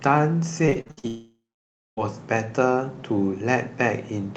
Tan said he was better to let back into